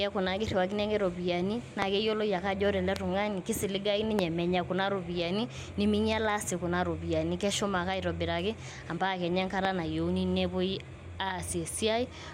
keeku kiriwakini ake ropiyiani. naa keyioloi ake ajo ore ele tung'ani kisiligayu ninye menya kuna ropiyiani, neming'ilaa sii kuna ropiyiani, keshum ake aitobiraki mpaka enkata